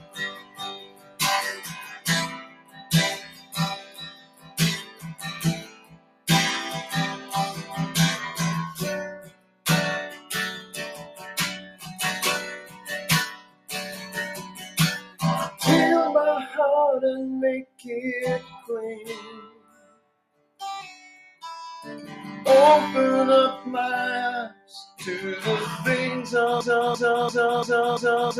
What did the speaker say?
open up my eyes to the things unseen.